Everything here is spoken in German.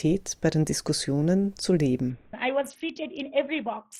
bei den Diskussionen zu leben. I was fitted in every box,